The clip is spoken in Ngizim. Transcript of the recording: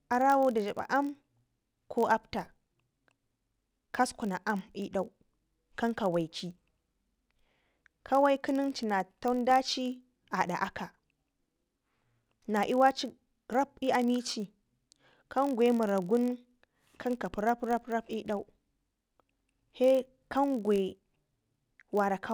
arawo da dlamba aam ko apta kaskuna aam i'dau ka nka waikɘ ka waikɘ nen na tandaci adak aka na i'waci rab i'aamici kagwe mirak gun kan kapi rap rap i'dau he kangwe wara ka